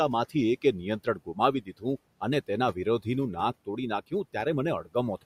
એકે નિયંત્રણ ગુમાવી દીધું અને તેના વિરોધીનું નાક તોડી નાખ્યું ત્યારે મને અણગમો